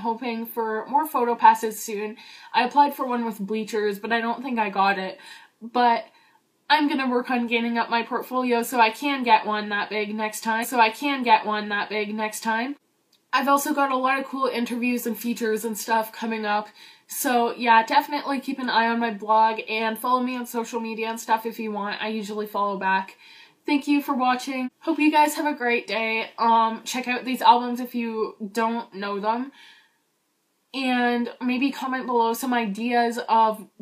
hoping for more photo passes soon. I applied for one with bleachers, but I don't think I got it. But I'm gonna work on gaining up my portfolio so I can get one that big next time. I've also got a lot of cool interviews and features and stuff coming up so yeah, definitely keep an eye on my blog and follow me on social media and stuff if you want. I usually follow back. Thank you for watching. Hope you guys have a great day. Um, check out these albums if you don't know them. And maybe comment below some ideas of